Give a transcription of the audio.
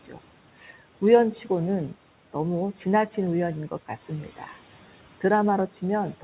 되죠. 우연치고는 너무 지나친 우연인 것 같습니다. 드라마로 치면